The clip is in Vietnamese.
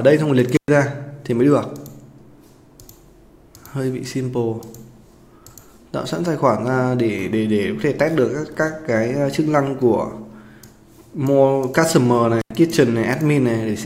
đây xong rồi liệt ra thì mới được hơi bị simple tạo sẵn tài khoản ra để để để có thể test được các các cái ờ, chức năng của more customer này kitchen này admin này để